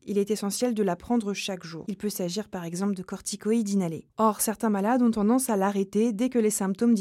Il est essentiel de la prendre chaque jour. Il peut s'agir par exemple de corticoïdes inhalés. Or, certains malades ont tendance à l'arrêter dès que les symptômes